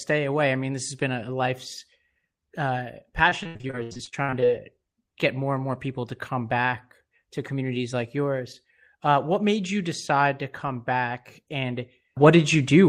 stay away. I mean, this has been a, life's uh, passion of yours is trying to get more and more people to come back to communities like yours. Uh, what made you decide to come back and what did you do